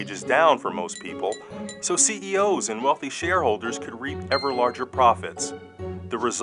wages down for most people so CEOs and wealthy shareholders could reap ever larger profits. The result